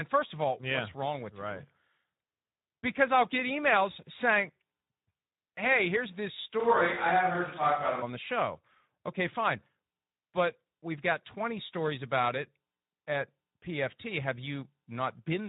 first of all, yeah, what's wrong with right. you? Because I'll get emails saying, "Hey, here's this story. I haven't heard you talk about it on the show." Okay, fine. But we've got 20 stories about it at PFT have you not been